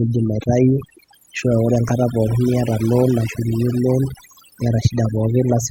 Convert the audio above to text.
nidim aitayu, ashu ore enkata pookin niyieu loan, niyata shida pookin, lasima